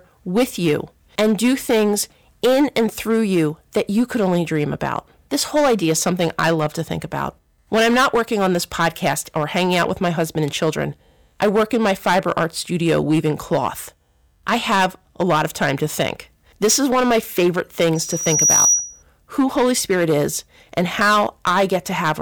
with you and do things in and through you that you could only dream about. This whole idea is something I love to think about. When I'm not working on this podcast or hanging out with my husband and children, I work in my fiber art studio weaving cloth. I have a lot of time to think. This is one of my favorite things to think about who Holy Spirit is and how I get to have a